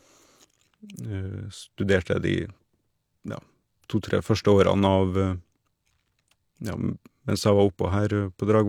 Studert det de, ja, to tre første årene av ja mb mens jeg var oppå her, på Dragvoll.